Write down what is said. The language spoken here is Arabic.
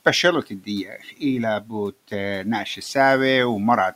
special ضلت الديخ إلى بوت ناشي ساوي ومرات